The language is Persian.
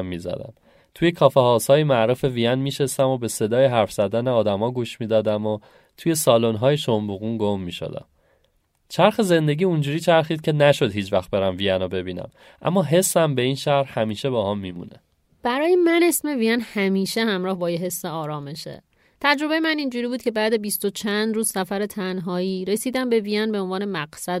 میزدم توی کافه هاسای معروف وین میشستم و به صدای حرف زدن آدما گوش میدادم و توی سالن های گم میشدم چرخ زندگی اونجوری چرخید که نشد هیچ وقت برم وینا ببینم اما حسم به این شهر همیشه با هم میمونه برای من اسم وین همیشه همراه با یه حس آرامشه تجربه من اینجوری بود که بعد بیست و چند روز سفر تنهایی رسیدم به وین به عنوان مقصد